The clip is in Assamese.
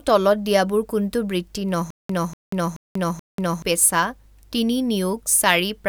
তলত দিয়াবোৰ কোনটো বৃত্তি নহয় পেচা তিনি নিয়োগ চাৰি